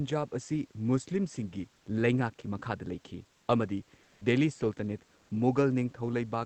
ꯄꯟꯖꯥꯕ ꯑꯁꯤ ꯃꯨꯁꯂꯤꯝꯁꯤꯡꯒꯤ ꯂꯩꯉꯥꯛꯀꯤ ꯃꯈꯥꯗ ꯂꯩꯈꯤ ꯑꯃꯗꯤ ꯗꯦꯜꯂꯤ ꯁꯨꯜꯇꯥꯅꯦꯠ, ꯃꯨꯘꯜ ꯅꯤꯡꯊꯧꯂꯩꯕꯥꯛ